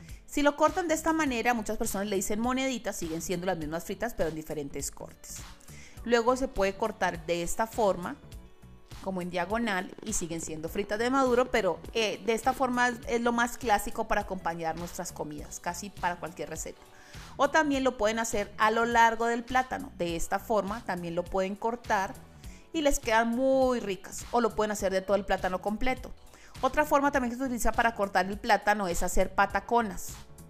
Si lo cortan de esta manera, muchas personas le dicen moneditas, siguen siendo las mismas fritas, pero en diferentes cortes. Luego se puede cortar de esta forma, como en diagonal, y siguen siendo fritas de maduro, pero eh, de esta forma es lo más clásico para acompañar nuestras comidas, casi para cualquier receta. O también lo pueden hacer a lo largo del plátano, de esta forma también lo pueden cortar y les quedan muy ricas. O lo pueden hacer de todo el plátano completo. Otra forma también que se utiliza para cortar el plátano es hacer pataconas.